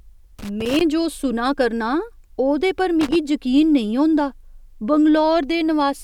में जो सुना करनां ओह्दे पर मिगी जकीन नेईं होंदा! बैंगलोर दे